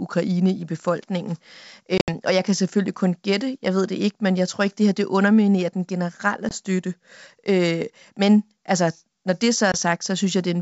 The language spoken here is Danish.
Ukraine i befolkningen. Øhm, og jeg kan selvfølgelig kun gætte, jeg ved det ikke, men jeg tror ikke, det her det underminerer den generelle støtte. Øh, men altså, når det så er sagt, så synes jeg, det er en